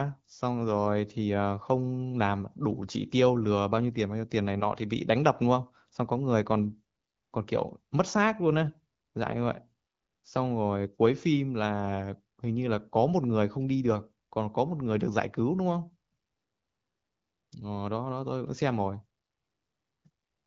xong rồi thì ờ, không làm đủ chỉ tiêu lừa bao nhiêu tiền bao nhiêu tiền này nọ thì bị đánh đập đúng không xong có người còn còn kiểu mất xác luôn á dạng như vậy xong rồi cuối phim là hình như là có một người không đi được còn có một người được giải cứu đúng không ờ, đó đó tôi cũng xem rồi